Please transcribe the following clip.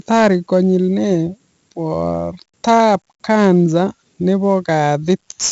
hatari konyil ne bortaab kansa nebo kaatit